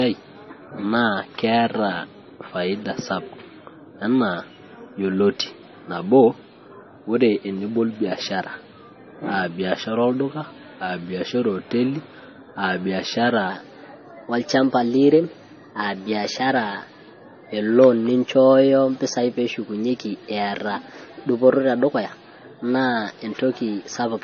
naa keeta faida sapuk enaa yioloti nabo ore enibol biashara aa biashara olduka aa biashara ee hoteli aa biashara olchamba liirem aa biashara e lon ninchooyo mpisai peeshukunyieki eeta dupoto tedukuya naa entoki sapuk